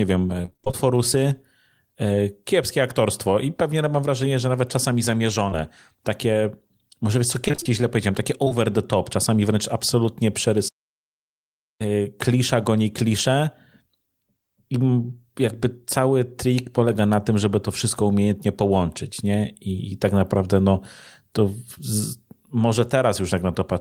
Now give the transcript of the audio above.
nie wiem, e, potworusy, e, kiepskie aktorstwo i pewnie mam wrażenie, że nawet czasami zamierzone. Takie, może wiesz co, kiepskie źle powiedziałem, takie over the top, czasami wręcz absolutnie przerysowane. E, klisza goni klisze i jakby cały trik polega na tym, żeby to wszystko umiejętnie połączyć, nie? I, i tak naprawdę no to z, może teraz już jak na to patrzę,